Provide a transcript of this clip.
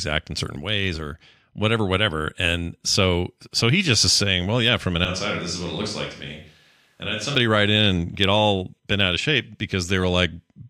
act in certain ways or whatever, whatever. And so, so he just is saying, well, yeah, from an outsider, this is what it looks like to me. And I had somebody write in and get all bent out of shape because they were like,